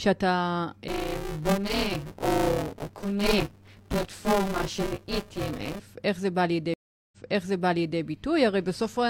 כשאתה אה, בונה או, או קונה פלטפורמה של E-TMF, איך זה בא לידי ביטוי? הרי בסוף